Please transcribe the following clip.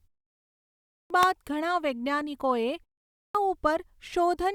ત્યારબાદ ઘણા વૈજ્ઞાનિકોએ ઉપર શોધન